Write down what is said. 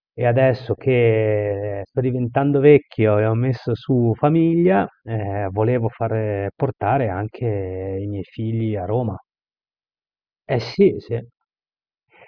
E adesso che sto diventando vecchio e ho messo su famiglia, eh, volevo fare, portare anche i miei figli a Roma. Eh sì, sì.